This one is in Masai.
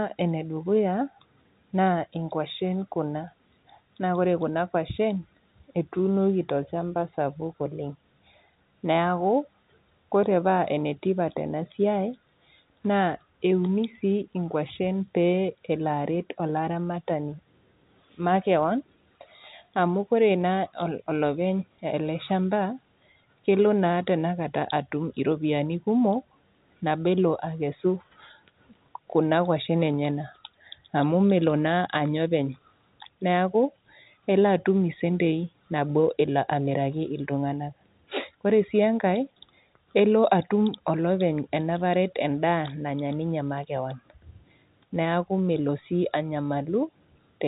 ene dukuya, naa inkwashen Kuna, naa ore kuna inkwashen ketuunoki tolchamba sapuk oleng',neaku ore paa sapuk ena siai naa euni sii inkwashen pew elo aret olaramatani makewan amu ore naa olopeny ele shamba, elo tenakata atum iropiani kumok, nabo elo aakesu Kuna kwashen enyena, amu melo naa Anya openy. Neaku elo atum isentei naalo aamiraki iltung'ana. Ore sii enkai, elo atum olopeny ena paret endaa nanya ninye makewan , neaku melo sii anyamalu